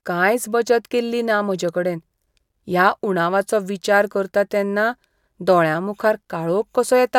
कांयच बचत केल्ली ना म्हजेकडेन. ह्या उणावाचो विचार करतां तेन्ना दोळ्यांमुखार काळोख कसो येता